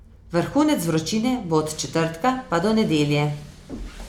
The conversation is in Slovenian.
Vrhunec vročine bo od četrtka pa do nedelje.